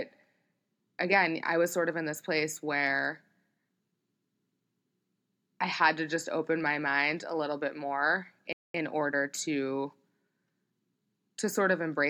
again, I was sort of in this place where I had to just open my mind a little bit more in order to to sort of embrace